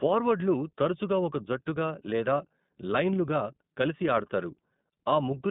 ఫార్వర్డ్లు తరచుగా ఒక జట్టుగా లేదా లైన్లుగా కలిసి ఆడతారు, ఆ ముగ్గురే